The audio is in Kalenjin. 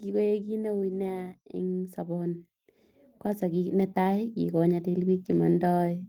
kikoik kit neu nia en soboni kwanza kit netai kikinyalili bik Chon motindoi